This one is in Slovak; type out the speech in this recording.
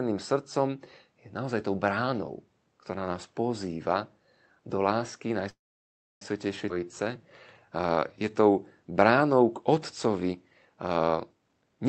srdcom je naozaj tou bránou, ktorá nás pozýva do lásky Najsvetejšej Trojice. Je tou bránou k Otcovi.